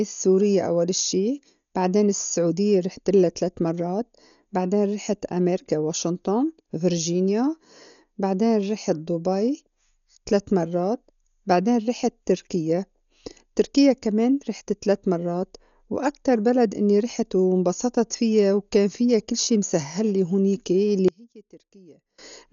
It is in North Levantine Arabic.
سوريّا أوّل شي، بعدين السعوديّة رحتلّا تلات مرّات، بعدين رحت أميركا واشنطُن virginia، بعدين رحت دُبي تلات مرّات، بعديت رحت تركيّا، تركيّا كمان رحت تلات مرّات. وأكتر بلد إنّي رحت وانبسطت فيّا وكان فيّا كل شي مسهلّي هونيكي لي هيّ تركيّا